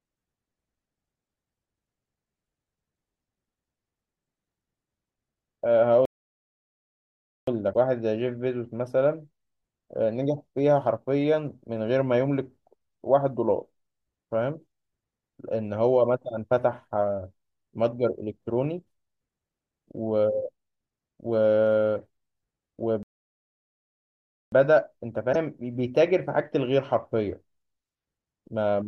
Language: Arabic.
آه، هقول لك واحد زي جيف بيزوس مثلا آه، نجح فيها حرفيا من غير ما يملك واحد دولار فاهم لان هو مثلا فتح آه، متجر الكتروني و... و... وبدأ انت فاهم بيتاجر في حاجة الغير حرفية ما